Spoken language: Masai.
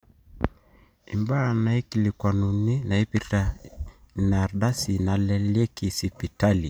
imbaa naaikilikuanuni naaipirta inaardasi nalakieki sipitali